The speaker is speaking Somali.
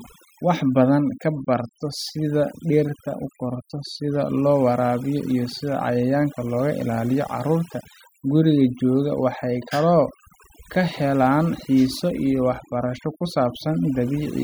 wax badan ka barto sida dhirta u korto, sida loo waraabiyo, iyo sida cayayaanka looga ilaaliyo. Caruurta guriga jooga waxay kaloo ka helaan xiiso iyo waxbarasho ku saabsan dabiiciga